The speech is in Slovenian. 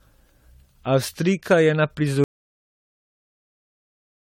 Avstrijka je na prizorišču